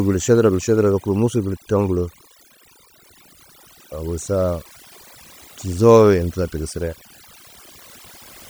gird, Šadara ru rukur Musu girdu caŋguru agu sa tuzoo ye ini tira tigisire